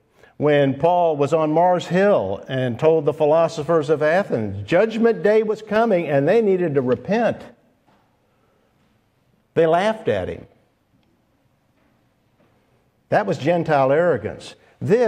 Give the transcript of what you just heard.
When Paul was on Mars Hill and told the philosophers of Athens, Judgment Day was coming and they needed to repent. They laughed at him. That was Gentile arrogance. This